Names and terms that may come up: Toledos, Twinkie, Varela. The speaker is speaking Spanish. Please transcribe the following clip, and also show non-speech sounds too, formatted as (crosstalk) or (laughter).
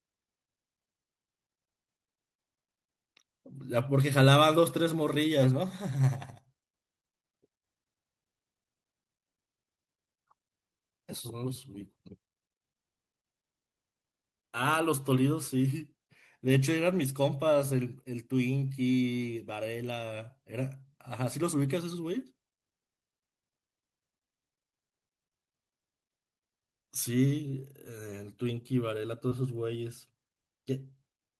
Ya porque jalaban dos, tres morrillas, ¿no? (laughs) Eso Ah, los Toledos, sí. De hecho, eran mis compas, el, el Twinkie, Varela, era... Ajá, ¿sí los ubicas esos güeyes? Sí, eh, el Twinkie, Varela, todos esos güeyes. ¿Qué?